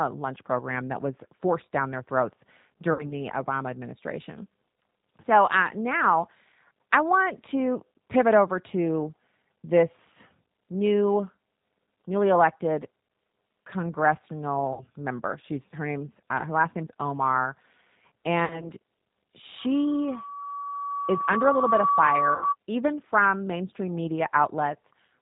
lunch program that was forced down their throats during the Obama administration. So uh, now I want to pivot over to this new, newly elected congressional member. She's her name's uh, her last name's Omar. And she is under a little bit of fire, even from mainstream media outlets,